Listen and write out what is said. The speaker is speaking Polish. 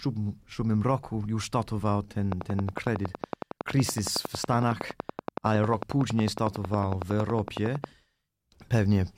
2007 roku już startował ten, ten kredyt kryzys w Stanach, ale rok później startował w Europie. Pewnie